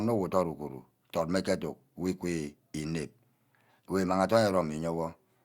onor who dot uguru dot mme ke aduck wi ku înep. wor îmang adorn erome-rome iye wor.